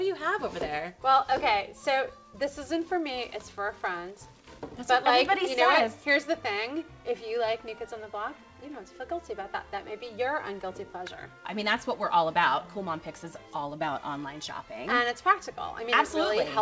do you have over there? Well, okay, so this isn't for me, it's for a friend. That's but what like, everybody you know What? Here's the thing: if you like New Kids on the Block, you don't have to feel guilty about that. That may be your unguilty pleasure. I mean, that's what we're all about. Cool Mom Picks is all about online shopping, and it's practical. I mean, Absolutely. it really